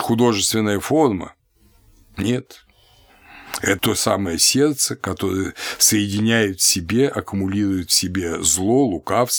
художественная форма. Нет, это самое сердце, которое соединяет в себе, аккумулирует в себе зло, лукавство,